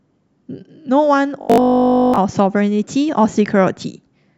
no one owes us our sovereignty or security